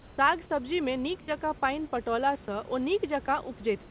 साग सब्जी मे नीक जकाँ पानि पटौलासँ ओ नीक जकाँ उपजैत